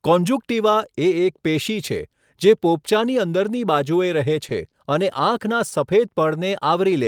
conjunctiva એ એક પેશી છે જે પોપચાની અંદરની બાજુએ રહે છે અને આંખના સફેદ પડને આવરી લે